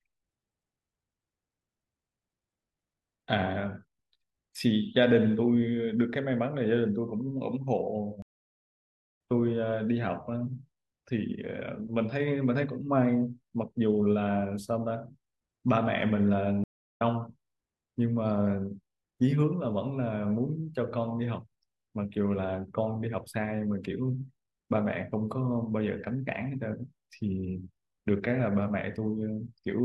à thì gia đình tôi được cái may mắn là gia đình tôi cũng ủng hộ tôi ờ, đi học á. thì ờ, mình thấy mình thấy cũng may mặc dù là sao ta ba mẹ mình là nông nhưng mà chí hướng là vẫn là muốn cho con đi học mặc dù là con đi học sai mà kiểu ba mẹ không có bao giờ cấm cản hết trơn thì được cái là ba mẹ tôi ờ, kiểu